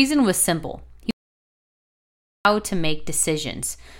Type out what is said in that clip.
reason was simple. He how to make decisions,